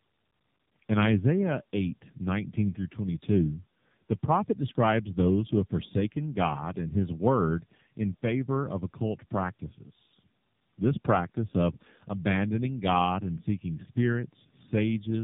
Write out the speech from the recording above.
In Isaiah 8 19 through 22, the prophet describes those who have forsaken God and his word in favor of occult practices. This practice of abandoning God and seeking spirits, sages,